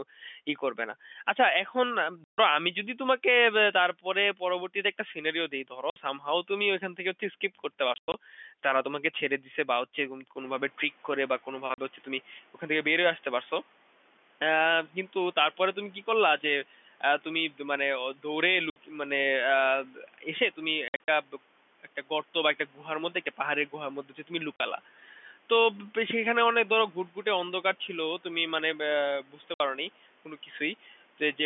ই করবে না আচ্ছা এখন আহ, ধরো আমি যদি তোমাকে আহ, তারপরে পরবর্তীতে একটা সিনারিও দিই ধরো সামহাও তুমি ওইখান থেকে হচ্ছে স্কিপ করতে পারছো তারা তোমাকে ছেড়ে দিছে বা হচ্ছে কোন- কোনোভাবে ট্রিক করে বা কোনোভাবে হচ্ছে তুমি ওখান থেকে বেরিয়ে আসতে পারছো আহ, কিন্তু তারপরে তুমি কি করলা যে আহ, তুমি মানে দৌড়ে লুক মানে আহ, এসে তুমি একটা একটা গর্ত বা একটা গুহার মধ্যে একটা পাহাড়ের গুহার মধ্যে যে তুমি লুকালা তো ব- সেখানে অনেক ধরো ঘুটঘুটে অন্ধকার ছিল তুমি মানে আহ, বুঝতে পারোনি কোনো কিছুই যে যে